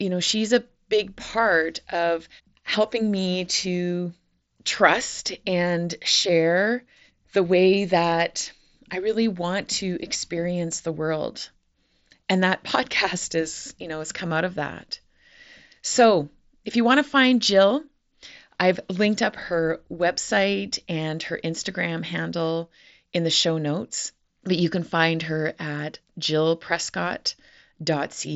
you know, she's a big part of helping me to trust and share the way that I really want to experience the world and that podcast is, you know, has come out of that. So if you want to find Jill, I've linked up her website and her Instagram handle in the show notes, but you can find her at jillprescott.ca